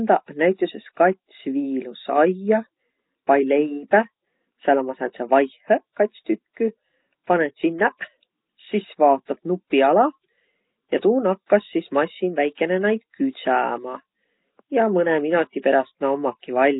pandaq näütüses kats viilu saia vai leibä. Sääl ommaq sääntseq vaihõq kats tükkü, panõt sinnäq. Sis vaotat nupi alaq ja tuu nakkas sis massin väikene naid küdsämä. Ja mõnõ minodi peräst na ommakiq valmiq